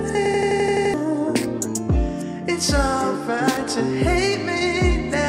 hate now. It's alright to hate me